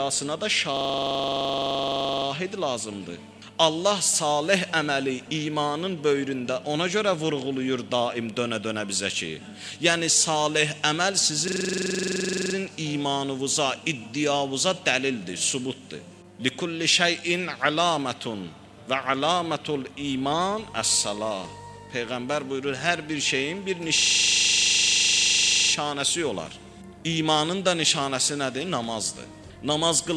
iddiasına da şahid lazımdır. Allah salih əməli imanın böyründə ona görə vurğuluyur daim dönə-dönə bizə ki, yəni salih əməl sizin imanınıza, iddianıza dəlildir, sübutdur. Likulli şeyin alamatun və alamatul iman əs-salah. Peyğəmbər buyurur, hər bir şeyin bir nişanəsi olar. İmanın da nişanəsi nədir? Namazdır. Namaz